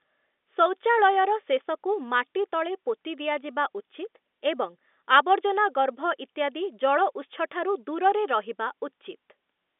ଶୌଚାଳୟର ଶେଷକୁ ମାଟିତଳେ ପୋତି ଦିଆଯିବା ଉଚିତ୍ ଏବଂ ଆବର୍ଜନା ଗର୍ଭ ଇତ୍ୟାଦି ଜଳ ଉତ୍ସଠାରୁ ଦୂରେରେ ରହିବା ଉଚିତ୍ ।